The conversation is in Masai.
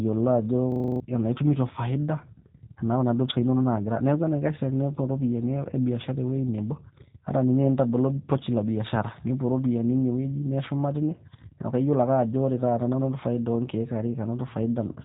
ayiolo ajo enaa itumito faida enaa inaduo pisai inonok naagira. Neeku enaikash tenepuo iropiyiani ebiashara ewuoji nebo ata ninye tenitabolo pochi la biashara nepuo iropiyiani inewueji, neshuma teine neeku kaiyiolo ake ajo ore taata nanu, kanoto faida oonkeek are, kanoto faida